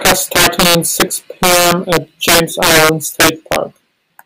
starting at six pm at Janes Island State Park